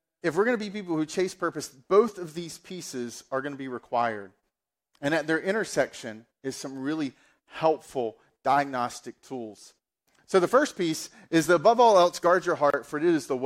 if we're going to be people who chase purpose, both of these pieces are going to be required. And at their intersection is some really helpful diagnostic tools. So the first piece is that above all else, guard your heart, for it is the